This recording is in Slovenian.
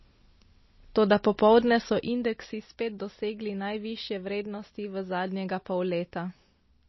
Toda popoldne so indeksi spet dosegli najvišje vrednosti v zadnjega pol leta.